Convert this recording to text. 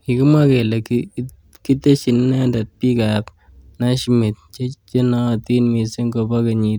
Kikimwa kele kiteshin inendet bik ab Naismith chenootin missing kobo kenyit